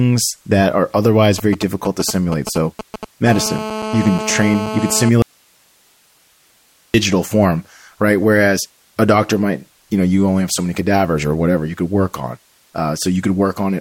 things that are otherwise very difficult to simulate. So medicine, you can train, you could simulate digital form, right? Whereas a doctor might, you know, you only have so many cadavers or whatever you could work on. Uh, so you could work on it